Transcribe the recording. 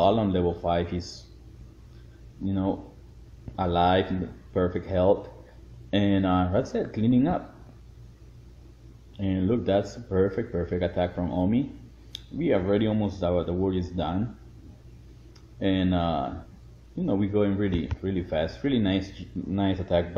Golem level 5. He's, you know, alive, perfect health. And uh, that's it, cleaning up. And look, that's perfect, perfect attack from Omi. We already almost, our, the work is done. And uh, you know we're going really really fast really nice nice attack